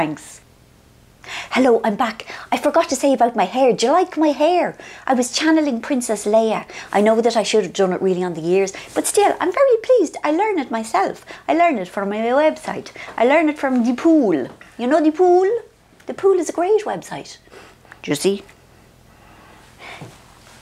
thanks. Hello, I'm back. I forgot to say about my hair. Do you like my hair? I was channeling Princess Leia. I know that I should have done it really on the years, but still, I'm very pleased. I learned it myself. I learned it from my website. I learned it from the pool. You know the pool? The pool is a great website. Do you see?